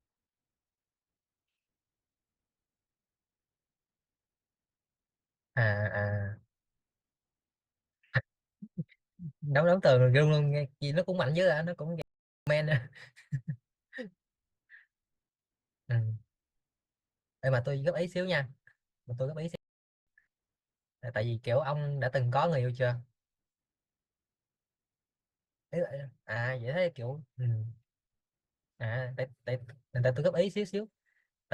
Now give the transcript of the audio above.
à à đấu đấu tường rồi luôn luôn nghe gì nó cũng mạnh dữ à nó cũng Superman á. ừ. Ê, mà tôi góp ý xíu nha mà tôi góp ý xíu Là tại vì kiểu ông đã từng có người yêu chưa Ý là- à vậy thế kiểu ừ. à tại tại tại tại tôi góp ý xíu xíu tại